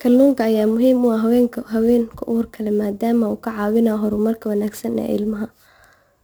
Kalluunka ayaa muhiim u ah haweenka uurka leh maadaama uu ka caawinayo horumarka wanaagsan ee ilmaha.